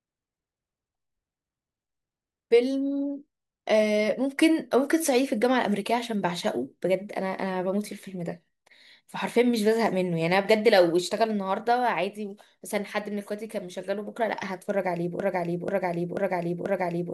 فيلم آه ممكن ممكن صعيدي في الجامعة الأمريكية عشان بعشقه بجد أنا أنا بموت في الفيلم ده فحرفيا مش بزهق منه يعني انا بجد لو اشتغل النهارده عادي مثلا حد من اخواتي كان مشغله بكره لا هتفرج عليه برضو